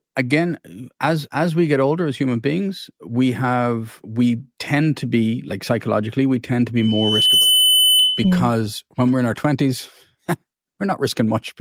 again, as as we get older as human beings, we have we tend to be like psychologically, we tend to be more risk averse because yeah. when we're in our twenties, we're not risking much